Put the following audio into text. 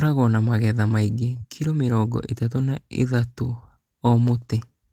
ũkoragwo na magetha maingĩ (kilo mĩrongo ĩtatũ na ithatuũ o mũtĩ).